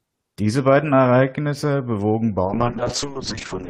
Diese beiden Ereignisse bewogen Baumann dazu, sich von